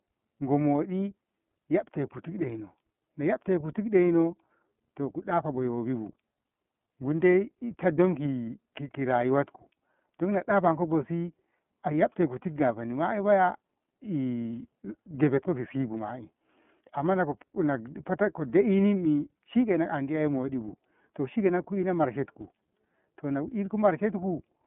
goi modi yabteko tili deno, yabteku tili deno to ku ɗa'afa bo yobibu gunidai tade ki ki rayuwatku dan na ɗa'afa bosi a yabtekuti gabonoma baya eh gabebko sibu ma'i amma na- nako fet kode'inimmi shikenan andi ey moɗi bu to shikenan ku ina marshetku naku ino marshetku